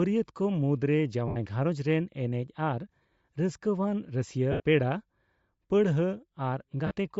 ᱵᱟᱹᱨᱭᱟᱹᱛ ᱠᱚ ᱢᱩᱫᱽᱨᱮ ᱡᱟᱣᱟᱭ ᱜᱷᱟᱨᱚᱸᱡᱽ ᱨᱮᱱ ᱮᱱᱮᱡ ᱟᱨ ᱨᱟᱹᱥᱠᱟᱹᱣᱟᱱ ᱨᱟᱹᱥᱤᱭᱟᱹ, ᱯᱮᱲᱟᱼᱯᱟᱹᱲᱦᱟᱹ ᱟᱨ ᱜᱟᱛᱮ ᱠᱚ